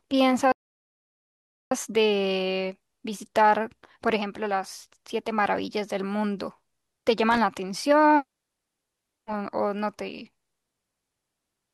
piensas de visitar, por ejemplo, las siete maravillas del mundo? ¿Te llaman la atención o, o no te...?